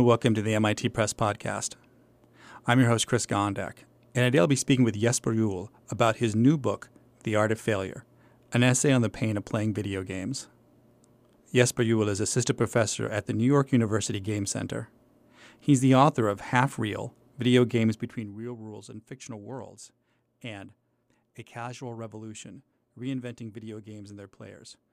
welcome to the MIT Press Podcast. I'm your host, Chris Gondek, and today I'll be speaking with Jesper Juul about his new book, The Art of Failure, an essay on the pain of playing video games. Jesper Juul is assistant professor at the New York University Game Center. He's the author of Half Real Video Games Between Real Rules and Fictional Worlds, and A Casual Revolution Reinventing Video Games and Their Players,